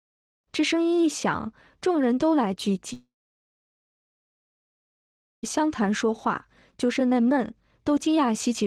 这声音一响，众人都来聚集。相谈说话，就甚那闷，都惊讶稀奇，